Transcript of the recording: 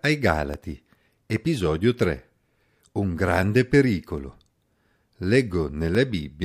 ai Galati, episodio 3. Un grande pericolo. Leggo nella Bibbia